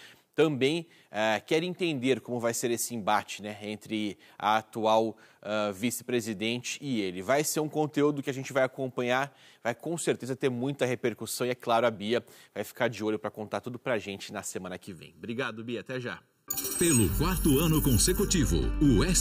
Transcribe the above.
também uh, quer entender como vai ser esse embate né, entre a atual uh, vice-presidente e ele. Vai ser um conteúdo que a gente vai acompanhar, vai com certeza ter muita repercussão e, é claro, a Bia vai ficar de olho para contar tudo para a gente na semana que vem. Obrigado, Bia. Até já. Pelo quarto ano consecutivo, o